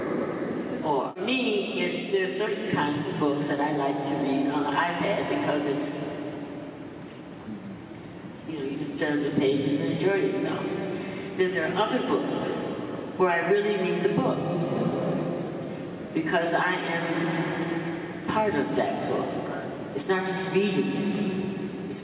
word. Or for me, it's there's certain kinds of books that I like to read on the iPad because it's you know, you just turn the pages and enjoy yourself. Then there are other books where I really need the book because I am part of that book. It's not just reading it, it's